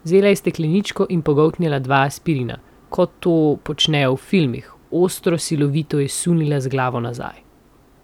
Vzela je stekleničko in pogoltnila dva aspirina, kot to počnejo v filmih, ostro, silovito je sunila z glavo nazaj.